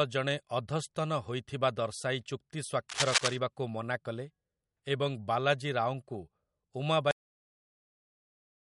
ଜଣେ ଅଧସ୍ତନ ହୋଇଥିବା ଦର୍ଶାଇ ଚୁକ୍ତି ସ୍ଵାକ୍ଷର କରିବାକୁ ମନାକଲେ ଏବଂ ବାଲାଜୀ ରାଓଙ୍କୁ ଉମାବାଈଙ୍କ